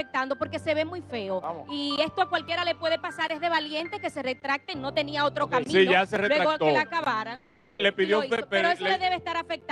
afectando porque se ve muy feo. Y esto a cualquiera le puede pasar, es de valiente que se retracte, no tenía otro camino. Sí, ya se retractó. que la le pidió... pero, eso le, debe estar afectando,